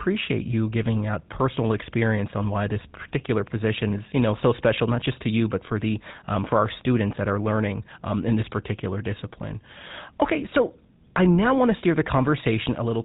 appreciate you giving out personal experience on why this particular position is, you know, so special, not just to you, but for the um, for our students that are learning um, in this particular discipline. Okay, so I now want to steer the conversation a little